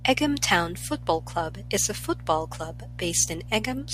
Egham Town Football Club is a football club based in Egham,